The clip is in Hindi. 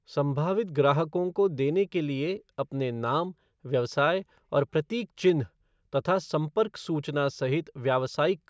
संभावित ग्राहकों को देने के लिए अपने नाम, व्यवसाय और प्रतीक चिन्ह, तथा संपर्क सूचना सहित व्यावसायिक